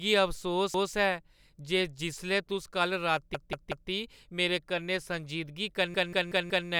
अफसोस ऐ जे जिसलै तुस कल्ल राती मेरे कन्नै संजीदगी कन्नै